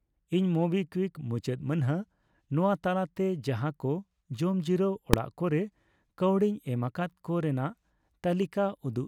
ᱤᱧ ᱢᱳᱵᱤᱠᱣᱤᱠ ᱢᱩᱪᱟᱹᱫ ᱢᱟᱹᱱᱦᱟᱹ ᱱᱚᱣᱟ ᱛᱟᱞᱟᱛᱮ ᱡᱟᱦᱟᱠᱚ ᱡᱚᱢᱡᱤᱨᱟᱹᱣ ᱚᱲᱟᱜ ᱠᱚᱨᱮ ᱠᱟ.ᱣᱰᱤᱧ ᱮᱢ ᱟᱠᱟᱫ ᱠᱚ ᱨᱮᱱᱟᱜ ᱛᱟᱹᱞᱤᱠᱟ